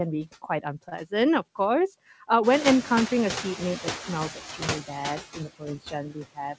can be quite unpleasant, of course. Uh, when encountering a seatmate that smells extremely bad, Singaporeans generally have a low